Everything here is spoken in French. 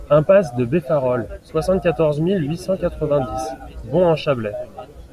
Impasse de Beffarol, soixante-quatorze mille huit cent quatre-vingt-dix Bons-en-Chablais